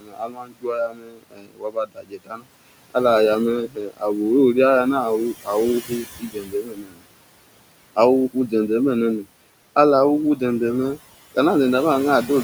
alu, aju ya, me wa ba da-jie tama, ala yame hem awor, oro-ri ayana, awor uf ufu, ize-ze bene-rom, awor ufu, ize-ze, bene, nom ala, awor, of ufu, ize-ze mem kama, ni-ze-ze aba nor